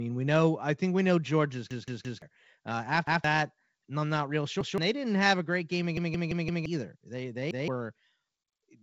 mean, we know, I think we know Georgia's going to be there. Uh, after that, I'm not real sure. And they didn't have a great game against Kentucky either. They they were